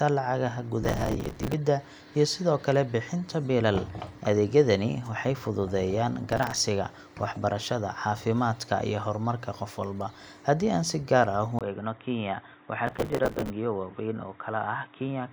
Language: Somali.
lacagaha gudaha iyo dibadda, iyo sidoo kale bixin biilal. Adeegyadani waxay fududeeyaan ganacsiga, waxbarashada, caafimaadka iyo horumarka qof walba. Haddii aan si gaar ah u eegno Kenya, waxaa ka jira bangiyo waaweyn oo kala ah Kenya